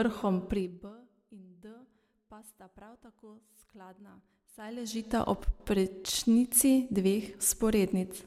vrhom pri B in D pa sta prav tako skladna, saj ležita ob prečnici dveh vzporednic.